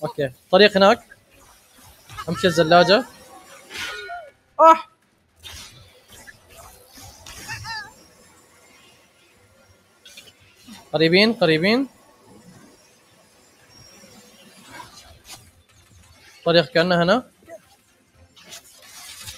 اوكي طريق هناك امشي الزلاجه اح أه! قريبين قريبين طريق كأنه هنا